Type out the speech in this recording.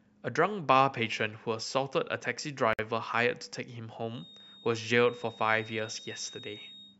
a drunk bar patron who assaulted a taxi driver hired to take him home was jailed for five years yesterday